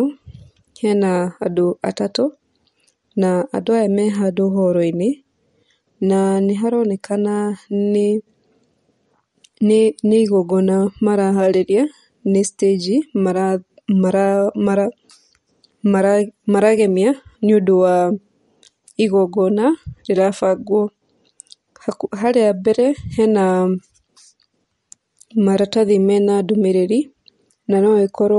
hena andũ atatũ an andũa aya me handũ horo-inĩ, na nĩmaronekana nĩ nĩ nĩ igongona maraharĩria, nĩ citanji maragemia nĩũndũ wa igongona rĩrabangwo. Harĩa mbere hena maratathi mena ndũmĩrĩri, na no ĩkorwo